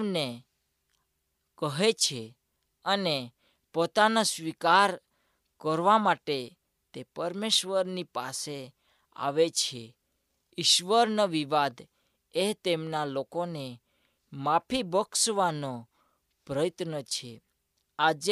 કહે છે અને પોતાનો સ્વીકાર કરવા માટે તે પરમેશ્વરની પાસે આવે છે ઈશ્વરનો વિવાદ એ તેમના લોકોને માફી બક્ષવાનો પ્રયત્ન છે આજે